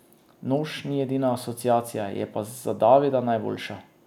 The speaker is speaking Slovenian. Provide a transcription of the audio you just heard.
Nož ni edina asociacija, je pa za Davida najboljša.